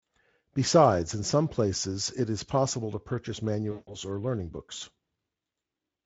Besides, in some places it is possible to purchase manuals or learning books.